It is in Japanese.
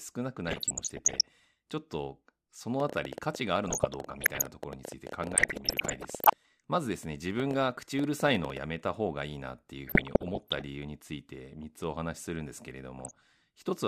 少なくない気もしてて、ちょっとそのあたり価値があるのかどうかみたいなところについて考えてみる回です。まずですね、自分が口うるさいのをやめた方がいいなっていうふうに思った理由について3つお話しするんですけれども、一つ